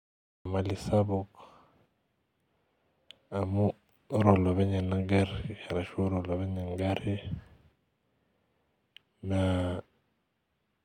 ninye enyamali sapuk amu ore olopeny lenagari ashu ore olopeny engari naa